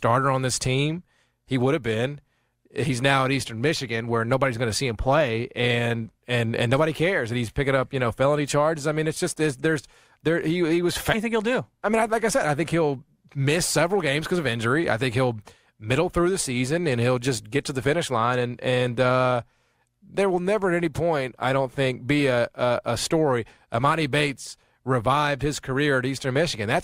starter on this team, he would have been he's now at Eastern Michigan where nobody's going to see him play and and and nobody cares and he's picking up you know felony charges. I mean, it's just there's, there's there he he was failed you think he'll do? I mean, like I said, I think he'll miss several games because of injury. I think he'll middle through the season and he'll just get to the finish line and and. Uh, there will never at any point, I don't think, be a, a, a story. Emoni Bates revived his career at Eastern Michigan. That